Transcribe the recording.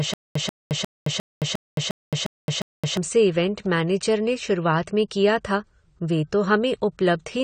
हमसे event manager ने शुरुआत में किया था वे तो हमें उपलब्ध ही